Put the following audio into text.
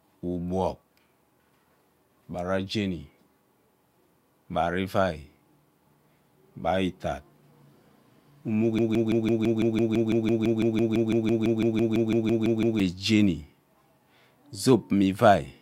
ugbog, ugban jeni ugbara ivai ugbara itad enuk mejeni zob me ivai,